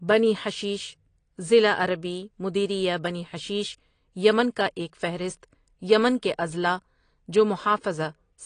بنی حشیش ضلع عربی مديرية بني حشيش یمن کا ایک فہرست یمن کے اضلاع جو محافظہ